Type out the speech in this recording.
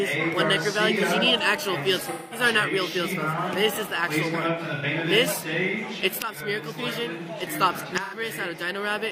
C's, one Necro Valley, because you need an actual field are not real field spells. This is the actual one. This, it stops Miracle Fusion, it stops Avarice out of Dino Rabbit,